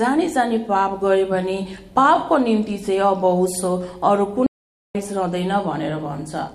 जानी जानी पाप गऱ्यो भने पापको निम्ति चाहिँ अब उसो अरू कुनै रहँदैन भनेर भन्छ